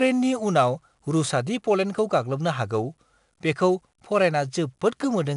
इऊक्रेननि उनाव रुसआदि प'लेन्डखौ गाग्लोबनो हागौ, बेखौ फरायना जोबोद गोमोदों